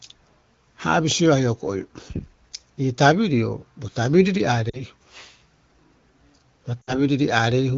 Ha a bisioea hioko'i, ii tabirio bo tabiriri aareihua, bo tabiriri aareihua,